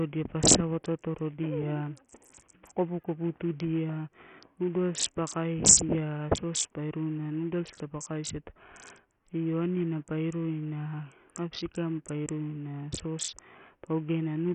alodia, pa sasau toatorodia, pa kopukoputudia, nudols pa kaisia, sos pa iruina. Nudols taupe kaisia io aniana pa iruina, capsikam pa iruina sos pa ogena,